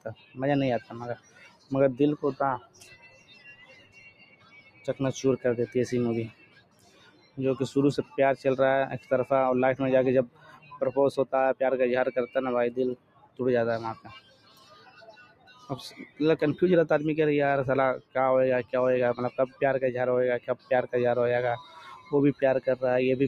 मज़ा नहीं आता मगर मगर दिल को था चकना चूर कर देती ऐसी मूवी जो कि शुरू से प्यार चल रहा है एक तरफा और लाइफ में जाके जब प्रपोज होता है प्यार का इजहार करता है ना भाई दिल टूट जाता है वहाँ पर अब मतलब कन्फ्यूज रहता आदमी कह रही यार सला क्या होएगा क्या होएगा मतलब कब प्यार का इजहार होएगा कब प्यार का इजहार होएगा वो भी प्यार कर रहा है ये भी